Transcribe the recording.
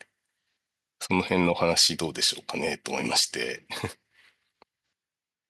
その辺の話どうでしょうかねと思いまして。